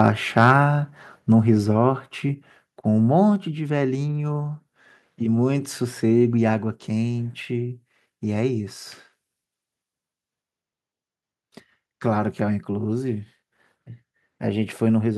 relaxar num resort com um monte de velhinho. E muito sossego e água quente. E é isso. Claro que é all inclusive. A gente foi num